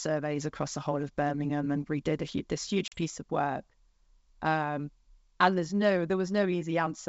surveys across the whole of Birmingham and we did hu- this huge piece of work. Um, and there's no, there was no easy answer.